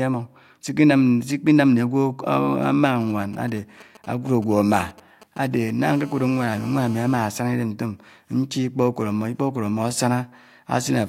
amó s'iki nam, s'ikpi nam nó ágwo ama nwaan ade akud ágwo ama ade nañga nke kuto nwaan ami, nwaan ami ama saña idem nto'm, nche ikpo ukod amó, ikpo ukod amo asaña, asine